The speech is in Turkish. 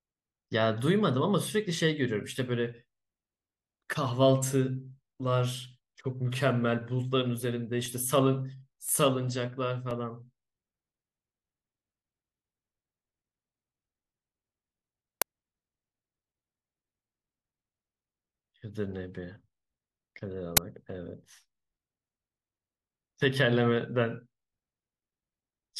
ya duymadım ama sürekli şey görüyorum. İşte böyle kahvaltılar çok mükemmel. Bulutların üzerinde işte salın salıncaklar falan. Kadir Nebi. Kadir Alak. Evet. Tekerlemeden